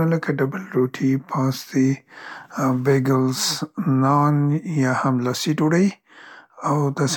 لکه ډبل روټي، پاستي، ام بیګلس، نان یا هم لاسي ډوډۍ او داسې